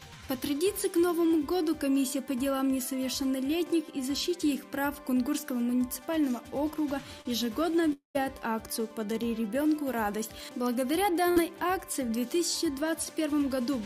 По традиции к Новому году комиссия по делам несовершеннолетних и защите их прав Кунгурского муниципального округа ежегодно объявляет акцию «Подари ребенку радость». Благодаря данной акции в 2021 году